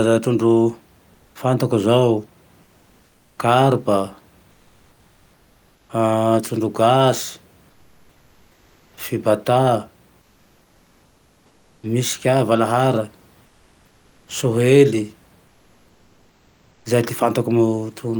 karazany trondro fantako zao karpa, trondro gasy, fibata, misy ka valahara, sohely, zay ty fantako amy